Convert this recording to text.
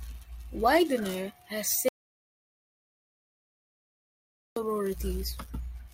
Widener has six sororities.